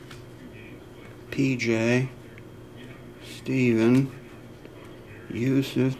PJ. Steven. Yusuf,